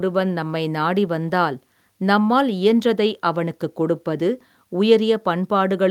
ஒருவன் நம்மை நாடி வந்தால் நம்மால் இயன்றதை அவனுக்குக் கொடுப்பது உயரிய பண்பாடுகளில்